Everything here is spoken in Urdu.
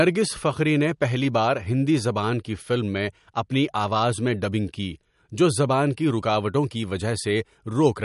نرگس فخری نے پہلی بار ہندی زبان کی فلم میں اپنی آواز میں ڈبنگ کی جو زبان کی رکاوٹوں کی وجہ سے روک